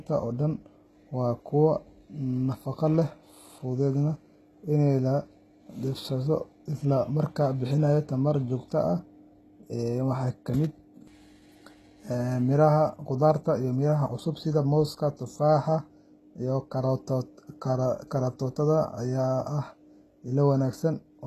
oo dhan waa kuwa nafaqo leh, fududna in la dheefshiido isla markaana bixiya tamar joogto ah. Khudradda iyo miraha cusub sida mooska, tufaaxa, iyo karootada ayaa ah ilo wanaagsan